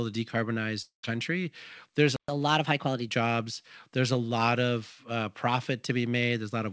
able to decarbonize country, there's a lot of high quality jobs. There's a lot of uh, profit to be made. There's a lot of